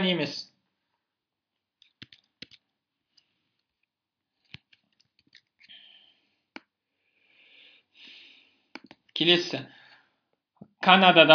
емес. келесі канададағы